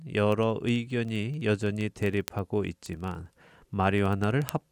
여러 의견이 여전히 대립하고 있지만 마리와나를